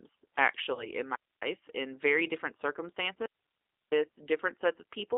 actually in my life in very different circumstances with different sets of people